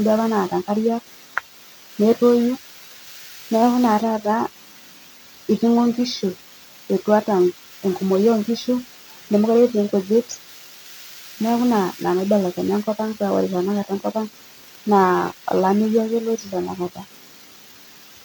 duo apa naata nkarika netoyu neaku naa taata eitingo nkishu etuata ekumoki oonkishu. Nemeekure etii nkijit. Niaku ina neibelekenye enkop ang paa ore tanakata enkop ang naa olameyu ake otii tanakat